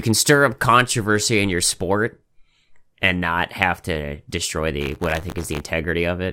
can stir up controversy in your sport and not have to destroy the what I think is the integrity of it.